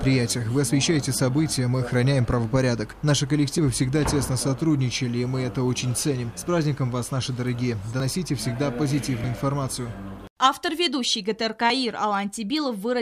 мероприятиях. Вы освещаете события, мы охраняем правопорядок. Наши коллективы всегда тесно сотрудничали, и мы это очень ценим. С праздником вас, наши дорогие. Доносите всегда позитивную информацию. Автор-ведущий ГТРК ИР Алан Тибилов выразил